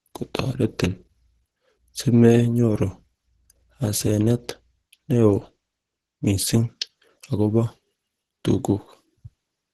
kotoretin simenyoru asenet neo missing akobo tukuk.